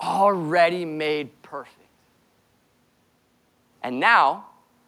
already made perfect. And now,